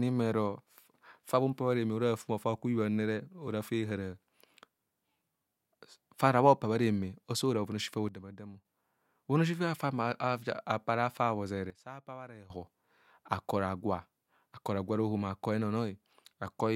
ehumo ero fa bhunk bha reme ma ora afum, fa ibham ora fa ehạra. Fata bho pa bha reme ora bhiven aosi fa bhoda madam bhoven aosi fe apara hafa haobho oʒere, sa apa bha rehur, ako ragwa, ako ragwarohom, ako henonoi, ako